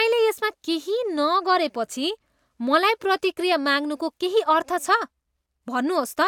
यसमा केही नगरेपछि मलाई प्रतिक्रिया माग्नुको केही अर्थ छ? भन्नुहोस् त?